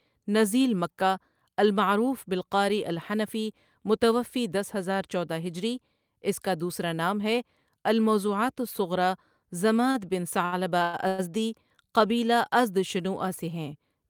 نزیل Mecca المعروف بالقاری الحنفی متوفی دس ہزار چودہ ہجری، اس کا دوسرا نام ہے الموضوعات الصغریٰ ضماد بن ثعلبہ ازدی قبیلہ ازدشنوءہ سے ہیں،